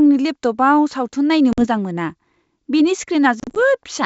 आंनि लेपटपआव सावथुन नायनो मोजां मोना। बेनि स्क्रिना जोबोद फिसा।